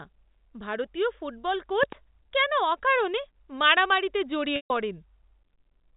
ভারতীয় football coach কেন অকারণে মারামারিতে জড়িয়ে পড়েন।